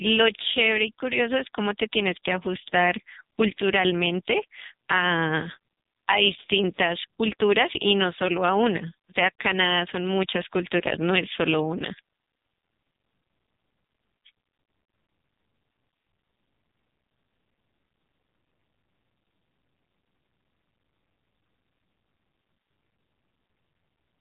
lo chévere y curioso es cómo te tienes que ajustar culturalmente a, a distintas culturas y no solo a una. O sea, Canadá son muchas culturas, no es solo una.